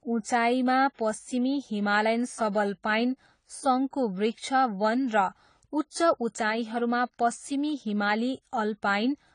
उचाइमा पश्चिमी Himalayan subalpine शङ्कुवृक्ष वन र उच्च उचाइहरूमा पश्चिमी हिमाली अल्पाइन